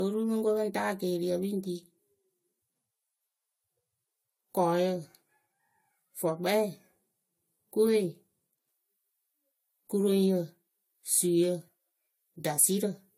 ru pɨ ŋ ko pɨ ŋ taa ekeeriyǝ pɨ ŋ ri kɔɔyǝ fɔkpɛɛ koe kuroŋyǝ suyǝ dasɩrǝ.